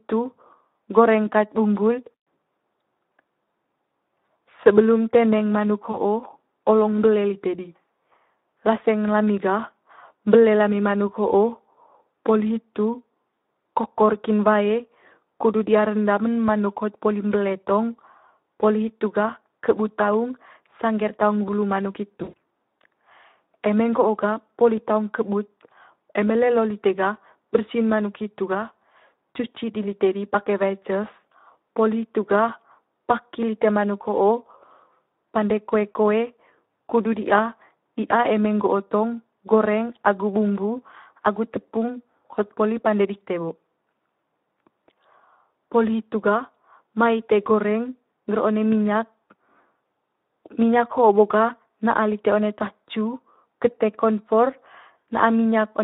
hitu goreng kat bumbu'd. Sebelum teneng manuk ho'o olong mbele lite di. Laseng lami gah mbele lami manuk ho'o poli hitu kokor kin wae kudu di'a rendam en manuk hot poli mbele tong, poli hitu gah kebut taung sangge'r taung wulu manuk hitu. Eme nggo'o ga poli taung kebut, eme lelo lite ga bersi'n manuk hitu ga cuci di lite di pake wae ces, poli hitu gah paki lite manuk ho'o, pande koe koe kudu di'a di'a eme nggo'o tong goreng agu bumbu agu tepung hot poli pande dite bo. Poli hitu gah mai ite goreng ngger one minyak, minyak ho'o bo gah na'a lite one tacu, kete konfor na'a minyak